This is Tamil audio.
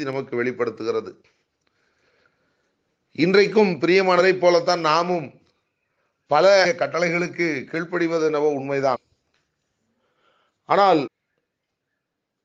நமக்கு வெளிப்படுத்துகிறது இன்றைக்கும் பிரியமானவர்களை இவரை போலத்தான் நாமும் பல கட்டளைகளுக்கு கீழ்ப்படிவது என்னவோ உண்மைதான் ஆனால்